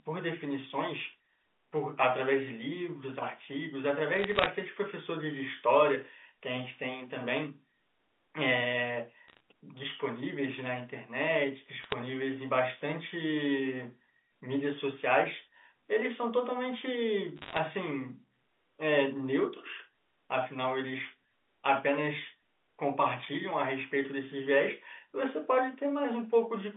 por definições, por, através de livros, artigos, através de bastante professores de história que a gente tem também. É, disponíveis na internet, disponíveis em bastante mídias sociais, eles são totalmente, assim, é, neutros, afinal, eles apenas compartilham a respeito desses viés. E Você pode ter mais um pouco de